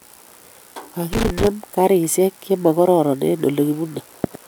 Kaginem garishek chemagororon eng ole kibunee